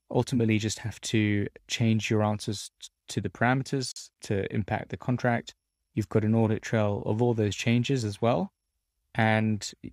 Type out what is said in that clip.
ultimately just have to change your answers to the parameters to impact the contract. You've got an audit trail of all those changes as well. And